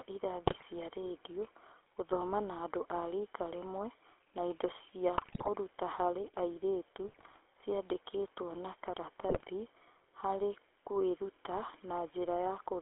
irathi cia rendio, gũthoma na andũ a rika rĩmwe na indo cia kũruta harĩ airĩtu ciandĩkĩtwo na karatathi harĩ kũĩruta na njĩra ya